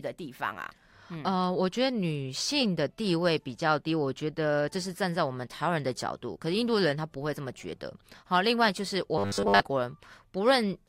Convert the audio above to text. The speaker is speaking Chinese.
的地方啊？呃，我觉得女性的地位比较低，我觉得这是站在我们台湾人的角度，可是印度人他不会这么觉得。好，另外就是我们是外国人，不论